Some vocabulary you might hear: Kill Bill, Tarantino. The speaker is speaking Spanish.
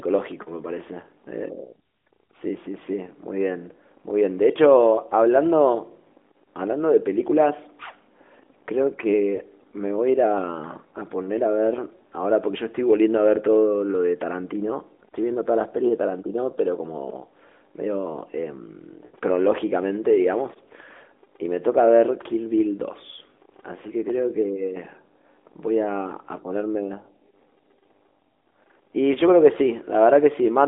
psicológico, me parece. Eh, Sí, sí, sí, muy bien, muy bien. De hecho, hablando, hablando de películas, creo que me voy a ir a, a poner a ver ahora, porque yo estoy volviendo a ver todo lo de Tarantino. Estoy viendo todas las pelis de Tarantino, pero como medio em, cronológicamente, digamos. Y me toca ver Kill Bill dos Así que creo que voy a, a ponerme... Y yo creo que sí, la verdad que sí.